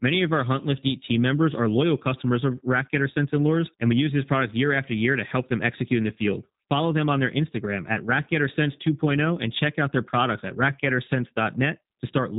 Many of our Hunt Lift Eat team members are loyal customers of Rack Getter Scents and Lures, and we use his product year after year to help them execute in the field. Follow them on their Instagram at RackGetterScents 2.0 and check out their products at rackgetterscents.net to start